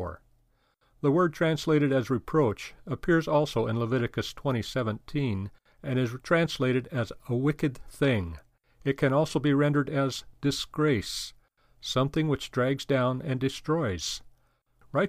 The word translated as reproach appears also in Leviticus 20:17 and is translated as a wicked thing. It can also be rendered as disgrace, something which drags down and destroys.